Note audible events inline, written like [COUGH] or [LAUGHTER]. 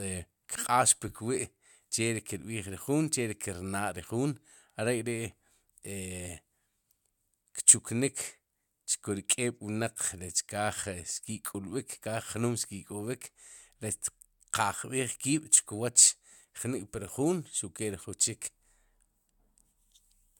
kq'aax puk wi' che ri kirb'ij ri juun che ri kir naa' juun are'k'ri'e [HESITATION] kchuknik chkuri k'eeb'wnaq rech kaaj xki'k'ulb'ik kaaj jnum iki'k'ob'ik rech tkajb'ej kiib'chkwoch jnuk'pri juun xuq ke ri juchik